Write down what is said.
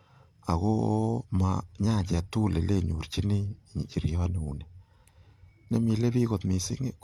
akoo manyanchet aketugul nenyorjini nchiriot neuni, nemile biik kot mising